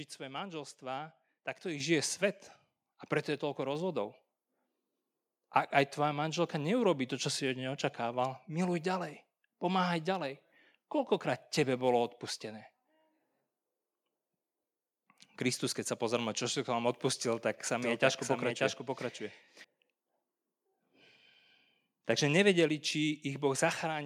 svoje manželstva, tak to ich žije svet. A preto je toľko rozvodov. Ak aj tvoja manželka neurobi to, čo si od nej očakával, miluj ďalej, pomáhaj ďalej. Koľkokrát tebe bolo odpustené? Kristus, keď sa pozrieme, čo všetko vám odpustil, tak sa mi aj ťažko pokračuje. Takže nevedeli, či ich Boh zachráni,